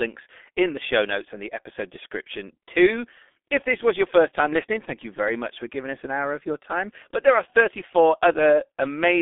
links in the show notes and the episode description too. If this was your first time listening, thank you very much for giving us an hour of your time. But there are 34 other amazing